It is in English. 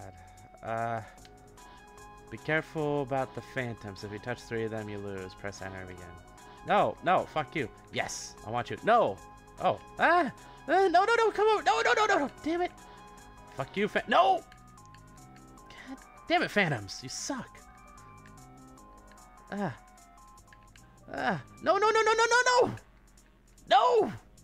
Uh, be careful about the phantoms. If you touch three of them, you lose. Press enter again. No, no, fuck you. Yes, I want you. No. Oh, ah, ah no, no, no, come on. No, no, no, no, no. Damn it. Fuck you, fa No. God damn it, phantoms. You suck. Ah. Ah. No, no, no, no, no, no, no. No.